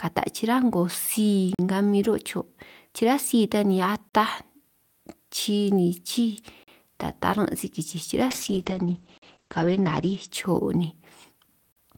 kata' chiráj 'ngo tsi nga min ro' cho', chirá tsi ataj ni chi ni chí ta taran' si kisij chirá tsi ta ni ka'be nari'ij cho